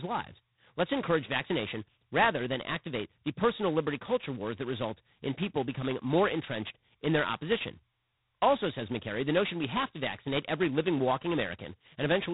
lives. Let's encourage vaccination rather than activate the personal liberty culture wars that result in people becoming more entrenched in their opposition. Also, says Makary, the notion we have to vaccinate every living, walking American and eventually